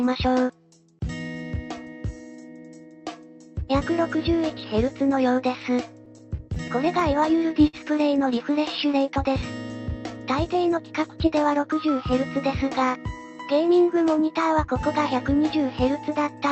ましょう。約 61Hz のようです。これがいわゆるディスプレイのリフレッシュレートです。大抵の規格値では 60Hz ですが、ゲーミングモニターはここが 120Hz だった